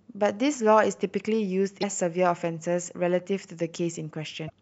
but this law is typically used less severe offences relative to the case in question